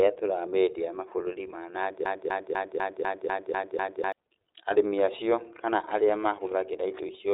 tũrameendia mabũrũri ma nanja arĩmi acio kana arĩa mahũthagĩra indo icio